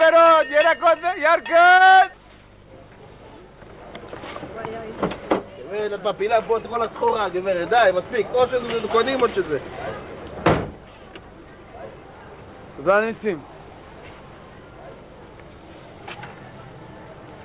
ופירות, ירקות ו... ירקן! גברת, את מפילה פה את כל הסחורה, גברת, די, מספיק. או שזה או שזה. גברת,